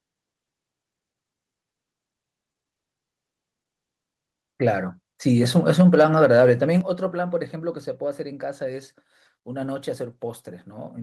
Claro, sí, es un, es un plan agradable. También otro plan, por ejemplo, que se puede hacer en casa es una noche hacer postres, ¿no?